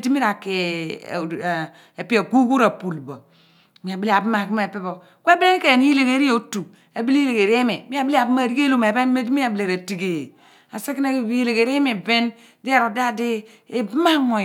di miira ku epe aguugh pha ra pul bo mi abile phan aghi mem epe pho ku ebile khen mi elegheri otu ebile ilegheri imi mi abile aphan arighelom ephen mem di mi abile ra ti ghel asikenegh phi phen pho ilegheri imi bin di erl daadi ibam anmuuny